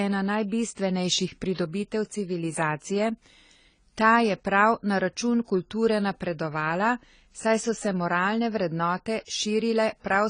ena najbistvenejših pridobitev civilizacije, ta je prav na račun kulture napredovala, saj so se moralne vrednote širile prav